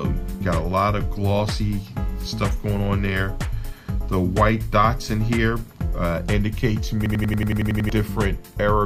Got a lot of glossy stuff going on there. The white dots in here uh, indicate to me different error